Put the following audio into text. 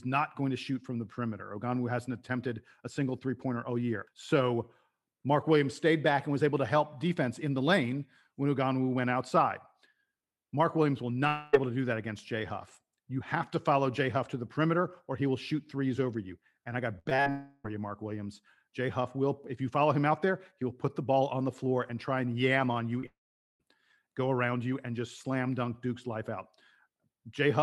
not going to shoot from the perimeter. Oganwu hasn't attempted a single three pointer all year. So Mark Williams stayed back and was able to help defense in the lane when Oganwu went outside. Mark Williams will not able to do that against Jay Huff. You have to follow Jay Huff to the perimeter or he will shoot threes over you. And I got bad you, Mark Williams. Jay Huff will, if you follow him out there, he will put the ball on the floor and try and yam on you in go around you and just slam dunk Duke's life out. Jay